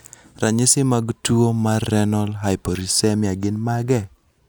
Ranyisi mag tuo mar Renal hypouricemia gin mage?